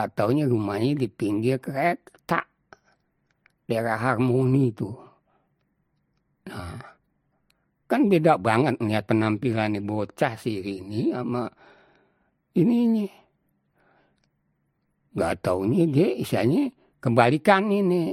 nggak taunye rumahnye dipinggir kereta daerah harmoni tu. Nah beda banget ngeliat penampilannye bocah si rini ama ini nih, nggak taunye die istilahnye kebalikannye nih